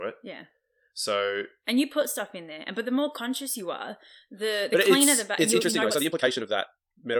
it. Yeah. So and you put stuff in there, and but the more conscious you are, the, the cleaner the bag. It's you, interesting you know though. What's... So the implication of that